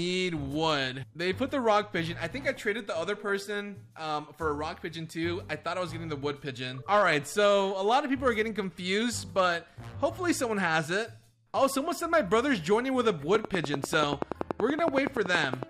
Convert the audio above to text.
Need wood. They put the rock pigeon. I think I traded the other person um, for a rock pigeon too. I thought I was getting the wood pigeon. All right, so a lot of people are getting confused, but hopefully someone has it. Oh, someone said my brother's joining with a wood pigeon, so we're gonna wait for them.